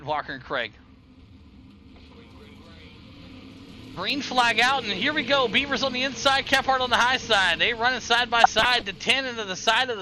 Walker and Craig. Green flag out, and here we go. Beavers on the inside, Kephart on the high side. They running side by side to 10 into the side of the